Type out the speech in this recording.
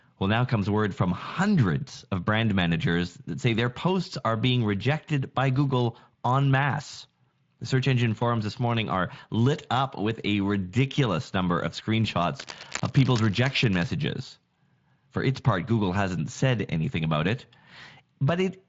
Well, now comes word from hundreds of brand managers that say their posts are being rejected by Google en masse. The search engine forums this morning are lit up with a ridiculous number of screenshots of people's rejection messages. For its part, Google hasn't said anything about it, but it